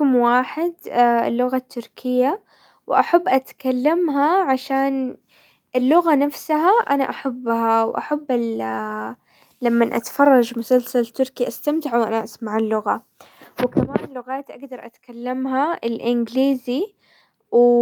رقم واحد اللغة التركية، واحب اتكلمها عشان اللغة نفسها انا احبها واحب لمن اتفرج مسلسل تركي استمتع وانا اسمع اللغة، و كمان لغات اقدر اتكلمها الانجليزي،